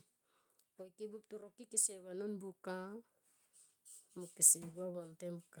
ko ike buop toro ke kese vanon buka mo kese gua vantem ka